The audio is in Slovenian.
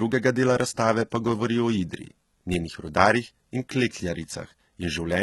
drugega dela razstave pa govori o Idriji, njenih rudarjih in klekljaricah in življenju,